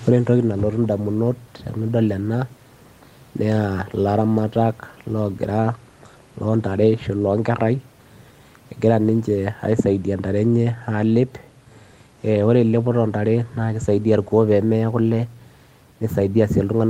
ore entoki nalotu indamunot tenadol ena naa ilaramatak logira lontare ashu ilonkerai egira ninche aisaidia intare enye alep eh ore elepoto ontare naa kisaidia irkuo pemeya kule nisaidia sii iltung'anak